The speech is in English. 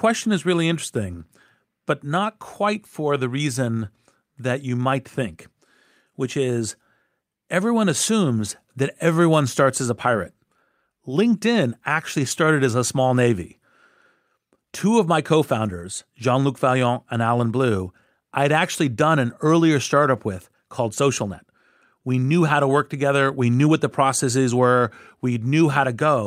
question is really interesting, but not quite for the reason that you might think, which is everyone assumes that everyone starts as a pirate. LinkedIn actually started as a small navy. Two of my co founders, Jean Luc Vaillant and Allen Blue, I'd actually done an earlier startup with called SocialNet. We knew how to work together, we knew what the processes were, we knew how to go